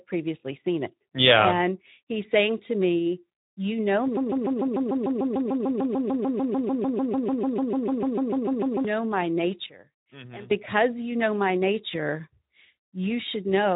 previously seen it. Yeah. And he's saying to me, You know me, know my nature. Mm-hmm. And because you know my nature, you should know